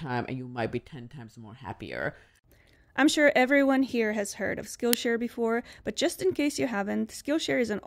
and you might be ten times more happier I'm sure everyone here has heard of Skillshare before, but just in case you haven't, Skillshare is an